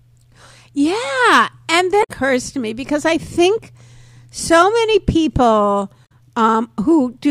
yeah and then occurs to me because i think so many people um, who do